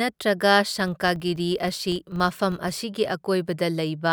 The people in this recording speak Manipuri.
ꯅꯠꯇ꯭ꯔꯒ ꯁꯪꯀꯒꯤꯔꯤ ꯑꯁꯤ ꯃꯐꯝ ꯑꯁꯤꯒꯤ ꯑꯀꯣꯏꯕꯗ ꯂꯩꯕ